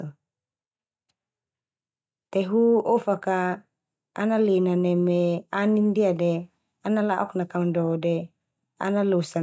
Te hu ofak a ana lena neme anin ndia de ana la'ok nakando de ala losa